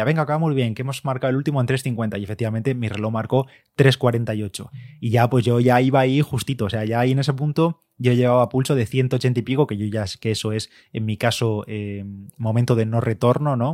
venga, muy bien, que hemos marcado el último en 3.50. Y efectivamente mi reloj marcó 3.48. Y ya pues yo ya iba ahí justito, o sea, ya ahí en ese punto yo llevaba pulso de 180 y pico, que yo ya sé que eso es, en mi caso, eh, momento de no retorno, ¿no?